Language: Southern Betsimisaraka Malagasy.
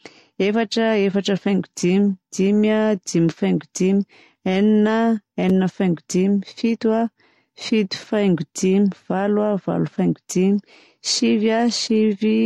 efatra a, efatra faingo dimy, dimy a, dimy faingo dimy, enina, enina faingo dimy, fito a, fito faingo dimy, valo a, valo faingo dimy, sivy a, sivy